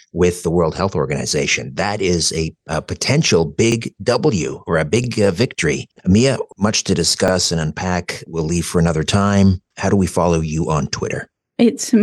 with the World Health Organization. That is a, a potential big W or a big uh, victory. Mia, much to discuss and unpack. We'll leave for another time. How do we follow you on Twitter? It's